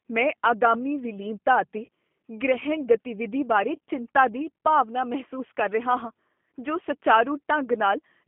ਮੈਂ ਆਗਾਮੀ ਵਿਲੀਨਤਾ ਅਤੇ ਗ੍ਰਹਿਣ ਗਤੀਵਿਧੀ ਬਾਰੇ ਚਿੰਤਾ ਦੀ ਭਾਵਨਾ ਮਹਿਸੂਸ ਕਰ ਰਿਹਾ ਹਾਂ ਜੋ ਸੁਚਾਰੂ ਢੰਗ ਨਾਲ